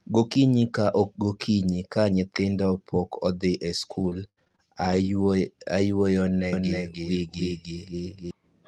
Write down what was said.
Gokinyi ka gokinyi ka nyithindo pok odhi e skul, ayuoyo ne gi wigi gi